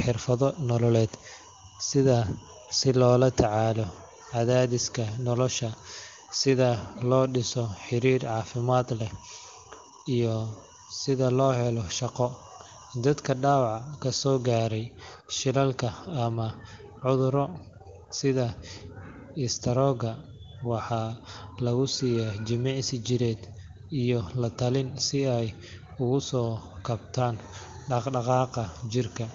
xirfado nololeed sida sida loola tacaalo cadaadiska nolosha, sida loo dhiso xiriir caafimaad leh, iyo sida loo helo shaqo. Dadka dhaawac kasoo gaaray shilal ama cudurro sida istaroog-ga waxaa lagu siiya jimicsi jireed iyo la talin si ay ugu soo kabtaan dhaq-dhaqaaqa jirka.